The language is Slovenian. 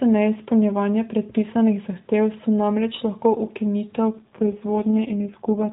neizpolnjevanja predpisanih zahtev so namreč lahko ukinitev proizvodnje in izguba